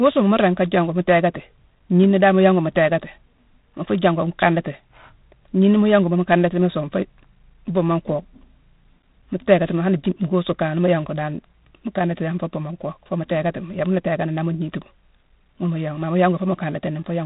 Guusuma mu ringi jongu théékati, ngnina dan mu yongu mu téékati. Mu fu jongu mu kandati. Ngniina mu yongumi mu kandatimi song, nfu buumo nkookh. Mu téékatimi han-ji-guusu kama, ni mu yongu dan, mu kandati dan, nfuu buu mo nkookh, foo mu téékatimi. Yéma nla téékani nangh mu ngniitima, muna mu yongu. Maa mu yongu foo mu kandatimi, nfuu yongu